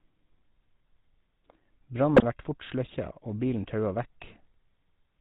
Brannen vart fort sløkkja og bilen taua vekk.